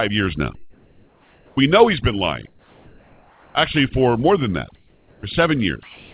years now. We know he's been lying, actually, for more than that for seven years.